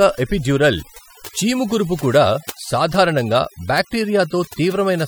epidural చీము కురుపు కూడా సాధారణంగా బ్యాక్టీరియాతో తీవ్రమైన